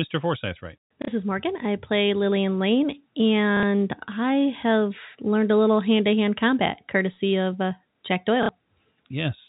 Mr. Forsyth, right? This is Morgan. I play Lillian Lane, and I have learned a little hand to hand combat courtesy of uh, Jack Doyle. Yes,